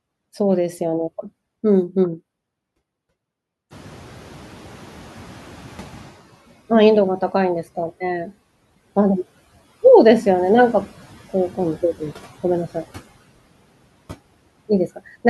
そうですよね。うんうん。難易度が高いんですかね。まあでも、そうですよね。なんか、こう、今度、ごめんなさい。いいですか。な